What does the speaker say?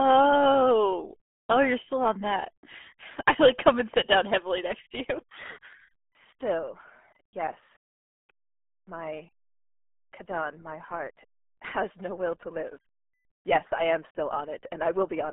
Oh. Oh, you're still on that. I like come and sit down heavily next to you. Still, yes. My Kadan, my heart, has no will to live. Yes, I am still on it, and I will be on